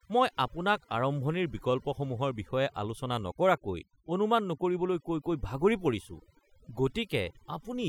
মই আপোনাক আৰম্ভণিৰ বিকল্পসমূহৰ বিষয়ে আলোচনা নকৰাকৈ অনুমান নকৰিবলৈ কৈ কৈ ভাগৰি পৰিছোঁ, গতিকে আপুনি